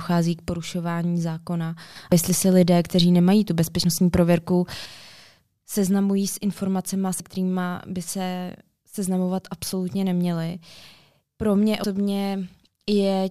dochází k porušování zákona a jestli se lidé, kteří nemají tu bezpečnostní prověrku, seznamují s informacemi, se kterými by se seznamovat absolutně neměli. Pro mě osobně je